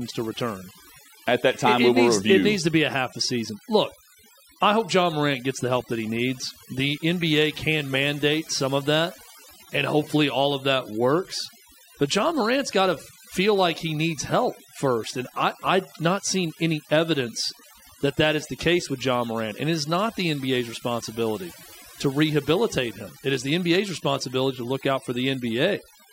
to return. At that time, it, it we needs, will review. It needs to be a half a season. Look, I hope John Morant gets the help that he needs. The NBA can mandate some of that, and hopefully all of that works. But John Morant's got to feel like he needs help first. And I, I've not seen any evidence that that is the case with John Morant. And it is not the NBA's responsibility to rehabilitate him. It is the NBA's responsibility to look out for the NBA.